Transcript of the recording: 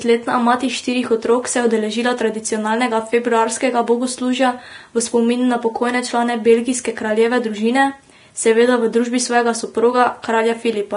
mati štirih otrok se je udeležila tradicionalnega februarskega bogoslužja v spomin na pokojne člane belgijske kraljeve družine, seveda v družbi svojega soproga, kralja Filipa.